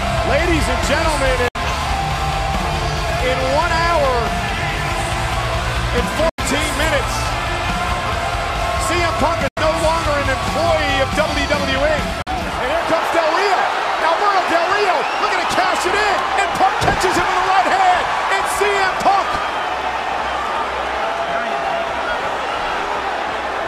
Ladies and gentlemen, in, in one hour and 14 minutes, CM Punk no longer an employee of WWE.